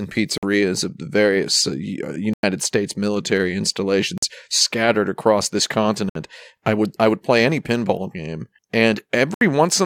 and pizzerias of the various uh, uh United States military installations scattered across this continent. I would I would play any pinball game and every once in